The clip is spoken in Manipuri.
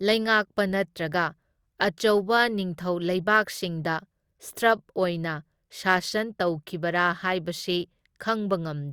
ꯂꯩꯉꯥꯛꯄ ꯅꯠꯇ꯭ꯔꯒ ꯑꯆꯧꯕ ꯅꯤꯡꯊꯧ ꯂꯩꯕꯥꯛꯁꯤꯡꯗ ꯁꯇ꯭ꯔꯞ ꯑꯣꯏꯅ ꯁꯥꯁꯟ ꯇꯧꯈꯤꯕꯔꯥ ꯍꯥꯏꯕꯁꯤ ꯈꯪꯕ ꯉꯝꯗꯦ꯫